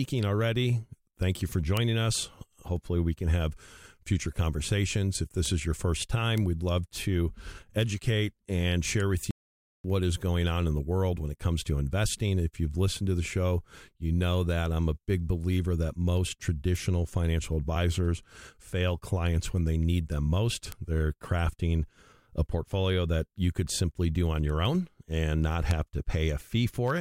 speaking already, thank you for joining us. Hopefully, we can have future conversations. If this is your first time, we'd love to educate and share with what is going on in the world when it comes to investing. If you've listened to the show, you know that I'm a big believer that most traditional financial advisors fail clients when they need them most. They're crafting a portfolio that you could simply do on your own and not have to pay a fee for